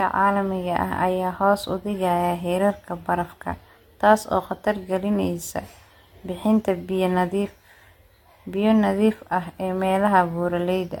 caalamiga ah ayaa hoos u dhigaya heerarka barafka, taas oo khatar gelinaysa bixinta biyo nadiif ah ee meelaha buuraleyda